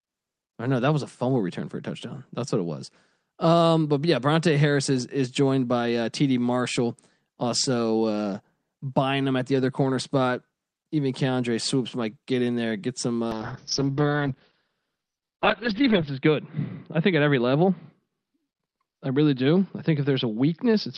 Or no, that was a fumble return for a touchdown. That's what it was. Um, but yeah, Brontae Harris is is joined by uh, TD Marshall, also uh, buying them at the other corner spot. Even Keandre Swoops might get in there, get some uh, some burn. Uh, this defense is good. I think at every level. I really do. I think if there's a weakness, it's